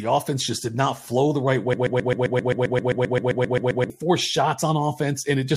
The offense just did not flow the right way forced shots on offense, and it just